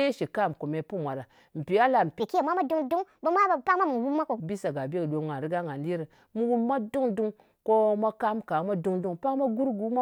shɨ kam kòmèye pin mwa ɗa. Mpò gha lap mpìke kɨ mwa mwā dung-dung, ɓe mwa, ɓe pak mwa mù wum mwa, bìsa gà bì ɗom ɓe nga li ɗɨ. Mu wum mwa dung-dung. Ko mwa kam ka mwa dung-dung. Pak mwa gurgu mwa